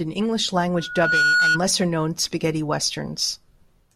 in English-language dubbing on lesser-known spaghetti westerns.